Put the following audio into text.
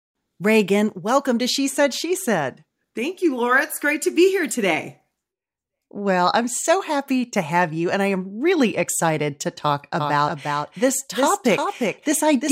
Reagan, welcome to She Said, She Said. Thank you, Laura. It's great to be here today. Well, I'm so happy to have you, and I am really excited to talk about this topic. This idea